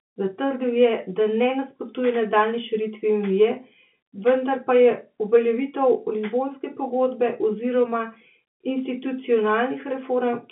Zatrdil je, da ne nasprotuje nadaljnji širitvi unije, vendar pa je uveljavitev Lizbonske pogodbe oziroma institucionalnih reform,